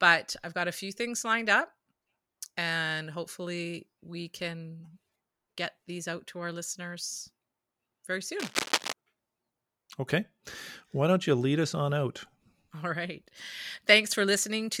but i've got a few things lined up and hopefully we can get these out to our listeners very soon. Okay. Why don't you lead us on out? All right. Thanks for listening to